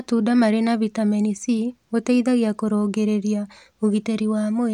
matũnda marĩ na vĩtamenĩ c gũteĩthagĩa kũrũngĩrĩrĩa ũgĩtĩrĩ wa mwĩrĩ